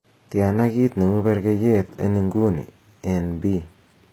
tyana kiit neu burgeiyet en inguni en bii